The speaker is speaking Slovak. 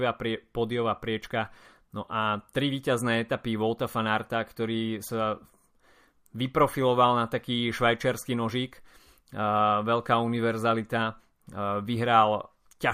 prie, podiová priečka. No a tri víťazné etapy Volta Fanarta, ktorý sa vyprofiloval na taký švajčiarsky nožík, veľká univerzalita, vyhral